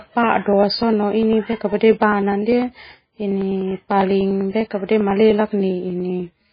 pa'do sona ini bana ndia, ini paling malelak nai